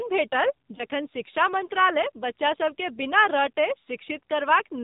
भेटल जखन शिक्षा मंत्रालय बच्चासभकेँ बिना रटय शिक्षित करबाक